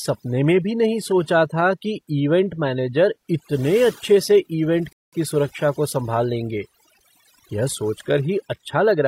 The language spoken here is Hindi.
सपने में भी नहीं सोचा था कि ईवेंट मैनेजर इतने अच्छे से ईवेंट की सुरक्षा को संभाल लेंगे! यह सोचकर ही अच्छा लग